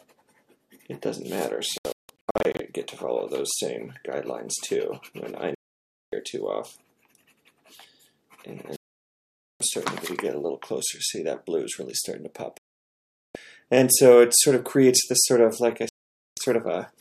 it doesn't matter. So I get to follow those same guidelines too when I or two off. And starting to get a little closer. See, that blue is really starting to pop And so it sort of creates this sort of, like I sort of a